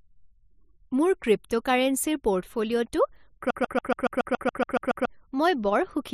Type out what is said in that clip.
মোৰ ক্ৰিপ্ট'কাৰেঞ্চীৰ পোৰ্টফলিঅ'টো মই বৰ সুখী